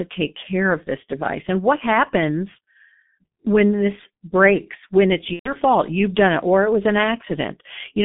take care of this device and what happens when this breaks, when it's fault, you've done it, or it was an accident. You